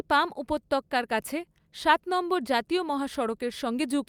পাম উপত্যকার কাছে সাত নম্বর জাতীয় মহাসড়কের সঙ্গে যুক্ত।